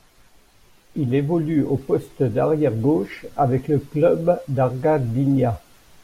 Il évolue au poste d'arrière gauche avec le club d'Arka Gdynia.